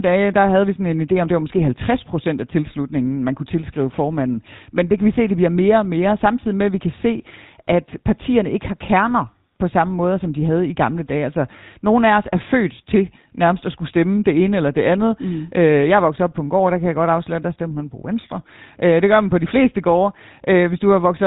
dage, der havde vi sådan en idé om, det var måske 50 procent af tilslutningen, man kunne tilskrive formanden. Men det kan vi se, det bliver mere og mere, samtidig med, at vi kan se, at partierne ikke har kerner på samme måde, som de havde i gamle dage. Altså, nogle af os er født til nærmest at skulle stemme det ene eller det andet. Mm. Øh, jeg voksede op på en gård, der kan jeg godt afsløre, der stemte man på Venstre. Øh, det gør man på de fleste gårde. Øh, hvis du har vokset